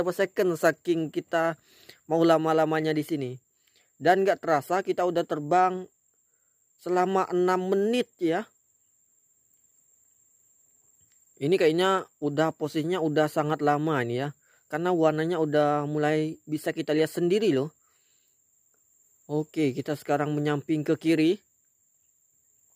per second saking kita mau lama-lamanya di sini dan enggak terasa kita udah terbang selama 6 menit ya ini kayaknya udah posisinya udah sangat lama nih ya karena warnanya udah mulai bisa kita lihat sendiri loh Oke kita sekarang menyamping ke kiri